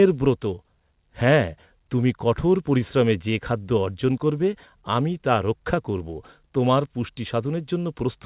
ব্রত, হ্যাঁ, তুমি কঠোর পরিশ্রমে যে খাদ্য অর্জন করবে, আমি তা রক্ষা করব, তোমার পুষ্টিসাধনের জন্য প্রস্তুত